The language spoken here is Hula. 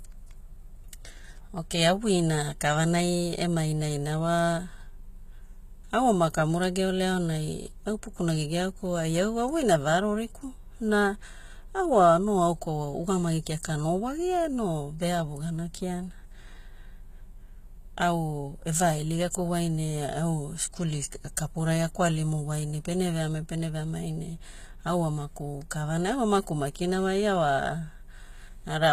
Ok avuina kavanai ema inaina wa, au ama kamurageole aonai au upukuna gegiaokuo au ai au avuina varoriku na au wa no aoku ugamagi kiaka no wagia no veavuina kia au evailigakuwai ne au skuli kapurai akwalimuwai ne pene veamai pene veamai ne au amaku kavanai. Au amaku makina wa ia wa era